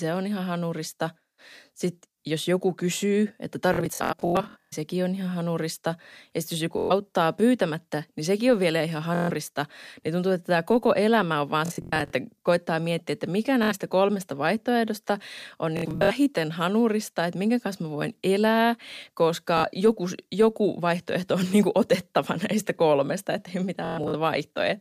se on ihan hanurista. Sitten jos joku kysyy, että tarvitse apua, niin sekin on ihan hanurista. Ja sitten jos joku auttaa pyytämättä, niin sekin on vielä ihan hanurista. Niin tuntuu, että tämä koko elämä on vaan sitä, että koittaa miettiä, että mikä näistä kolmesta vaihtoehdosta on niin kuin vähiten hanurista, että minkä kanssa mä voin elää, koska joku, joku vaihtoehto on niin kuin otettava näistä kolmesta, että ei mitään muuta vaihtoehtoa.